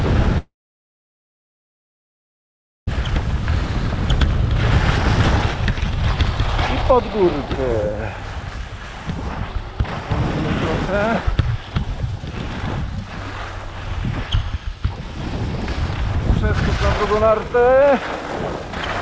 pod górkę. Trochę. Przeskocz na drugą nartę.